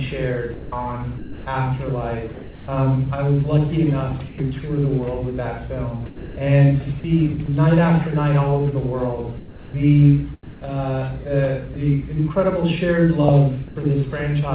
shared on Afterlife, um, I was lucky enough tour the world with that film and to see night after night all over the world the, uh, the, uh, the incredible shared love for this franchise